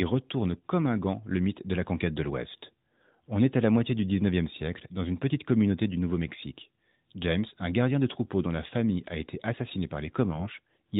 retourne comme un gant le mythe de la conquête de l'Ouest. On est à la moitié du 19e siècle, dans une petite communauté du Nouveau-Mexique. James, un gardien de troupeau dont la famille a été assassinée par les Comanches, y